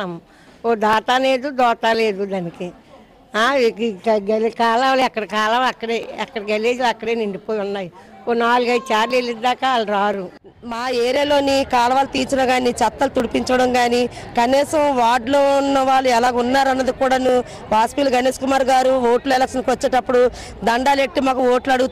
ఓ దాత లేదు దోత లేదు దానికి గలి కాలువలు ఎక్కడ కాలవ అక్కడే ఎక్కడ గలీజ్ అక్కడే నిండిపోయి ఉన్నాయి ఓ నాలుగైదు సార్లు వెళ్ళిద్దాక వాళ్ళు రారు మా ఏరియాలోని కాలువలు తీర్చడం కానీ చెత్తలు తుడిపించడం కానీ కనీసం వార్డులో ఉన్న వాళ్ళు ఎలా ఉన్నారన్నది కూడాను వాసుపీలు గణేష్ కుమార్ గారు ఓట్లు ఎలక్షన్కి వచ్చేటప్పుడు దండాలు ఎట్టి మాకు ఓట్లు